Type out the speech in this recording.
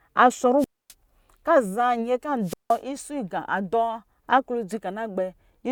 ashɔ kɔ aza nyɛ kɔ adɔɔ aklodzi kɔ ana gbɛ